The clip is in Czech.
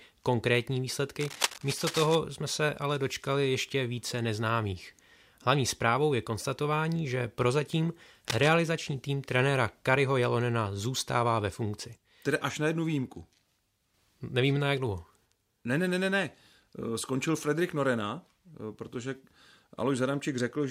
konkrétní výsledky, místo toho jsme se ale dočkali ještě více neznámých. Hlavní zprávou je konstatování, že prozatím realizační tým trenéra Kariho Jalonena zůstává ve funkci. Tedy až na jednu výjimku. Nevím na jak dlouho. Ne, ne, ne, ne, ne. Eh, skončil Fredrik Norena, eh, protože Aloš Zadamčík řekl,